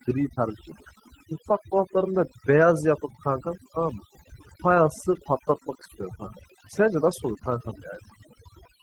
gri tarzı bir şey. Mutfak dolaplarını da beyaz yapıp kankam tamam mı? Fayansı patlatmak istiyorum kanka. Sence nasıl olur kankam yani?